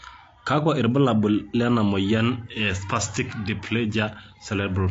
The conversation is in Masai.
kakua irbulabol lena moyian e spastic diplegia cerebral